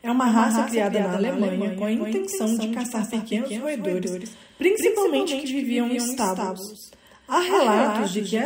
É uma raça criada na Alemanha com a intenção de caçar pequenos roedores, principalmente que viviam em estábulos. Há relatos de